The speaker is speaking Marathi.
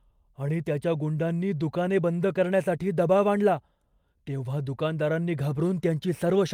आणि त्याच्या गुंडांनी दुकाने बंद करण्यासाठी दबाव आणला तेव्हा दुकानदारांनी घाबरून त्यांची सर्व